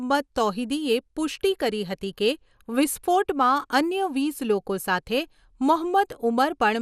મોહંમદ તૌહિદીએ પુષ્ટિ કરી હતી કે વિસ્ફોટમાં અન્ય વીસ લોકો સાથે મોહંમદ ઉમર પણ